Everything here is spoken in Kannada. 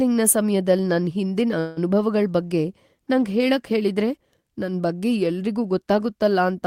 ಸಮ್ಯದಲ್ ನನ್ ಹಿಂದಿನ್ ಅನುಭವಗಳ್ ಬಗ್ಗೆ ನಂಗ್ ಹೇಳಕ್ ಹೇಳಿದ್ರೆ ನನ್ ಬಗ್ಗೆ ಎಲ್ರಿಗೂ ಗೊತ್ತಾಗುತ್ತಲ್ಲ ಅಂತ